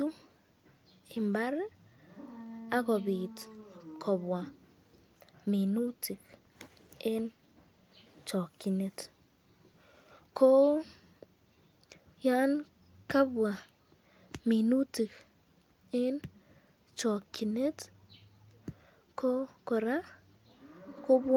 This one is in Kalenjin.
imbar akobit kobwa minutik eng chakyinet, ko yan kabwa minut eng chokyinet kororaa